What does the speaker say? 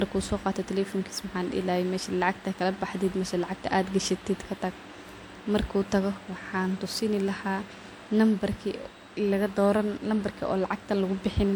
,marka soqatid mesha lacagta ad gashatid katag marku tago waxan tusin lahaa nambarki lacagta lugubixin